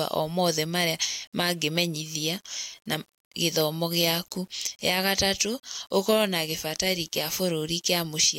o mothe marĩa mangĩmenyithia gĩthomo gĩaku. Ya gatatũ, ũkorwo na gĩbatari kĩa bũrũri kĩa mũciari